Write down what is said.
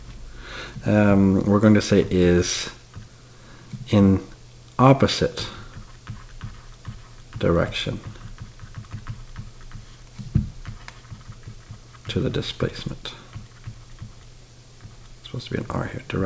um, we're going to say is in opposite direction to the displacement. It's supposed to be an R here,